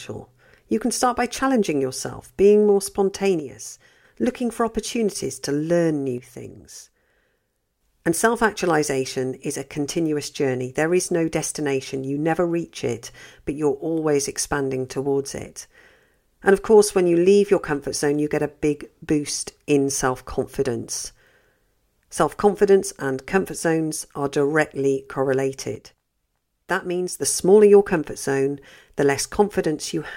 You can start by challenging yourself, being more spontaneous, looking for opportunities to learn new things. And self actualization is a continuous journey. There is no destination. You never reach it, but you're always expanding towards it. And of course, when you leave your comfort zone, you get a big boost in self confidence. Self confidence and comfort zones are directly correlated. That means the smaller your comfort zone, the less confidence you